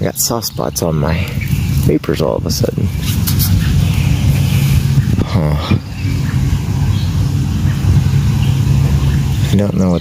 I got soft spots on my Reapers all of a sudden. Huh. I don't know what